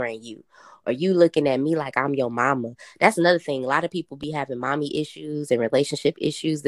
you are you looking at me like I'm your mama. That's another thing. A lot of people be having mommy issues and relationship issues